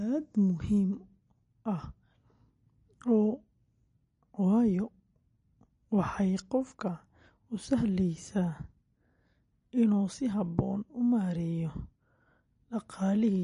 aad u muhiim ah waayo waxay qofka u sahlaysaa inuu si habboon u maareeyo dhaqaalihiisa,